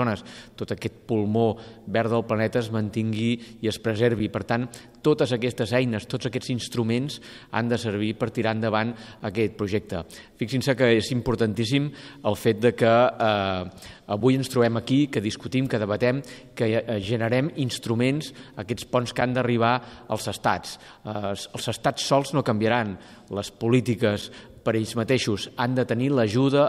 tot aquest pulmó verd del planeta es mantingui i es preservi. Per tant, totes aquestes eines, tots aquests instruments han de servir per tirar endavant aquest projecte. Fixin-se que és importantíssim el fet de que eh, avui ens trobem aquí, que discutim, que debatem, que eh, generem instruments, aquests ponts que han d'arribar als estats. Eh, els estats sols no canviaran, les polítiques, per ells mateixos. Han de tenir l'ajuda,